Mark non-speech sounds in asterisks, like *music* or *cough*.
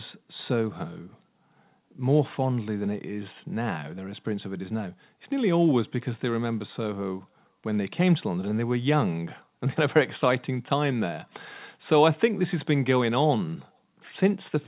Soho more fondly than it is now, their experience of it is now, it's nearly always because they remember Soho when they came to London and they were young *laughs* and they had a very exciting time there. So I think this has been going on since the